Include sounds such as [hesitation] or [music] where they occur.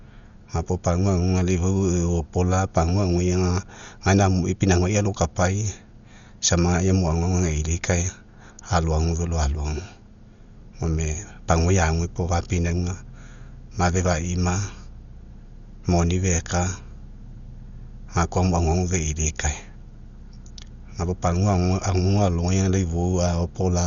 Gapua pagua aguga, lau ifou eu opola, pagua ogugai aga, gaina amui pinaugai alokapai sama, emu aguagu ageilikae, aloagu velo, aloagu. Gome pagua ague puo fapinauga, mafe faima, moni feka, gakoa amo aguagu feilikae. Gapuo pagua [hesitation] aguga alogau, lai ifou, aopolau,